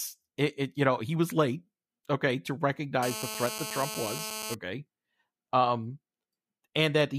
it, it you know he was late okay to recognize the threat that trump was okay um and that